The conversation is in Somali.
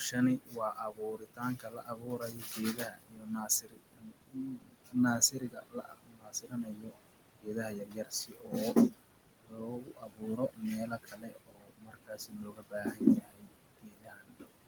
Hawshani waa aburitaanka la awuurayo geedaha iyo naasiri in naasiriga la naasiri nayo geedaha yaryar si oo loogu awuuro meela kale oo markaasi looga baahan yahay geedahani.